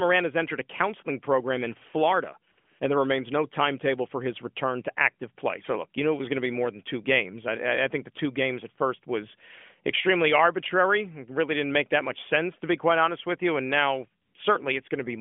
Morant has entered a counseling program in Florida, and there remains no timetable for his return to active play. So look, you knew it was going to be more than two games. I, I think the two games at first was extremely arbitrary. It really didn't make that much sense, to be quite honest with you. And now certainly it's going to be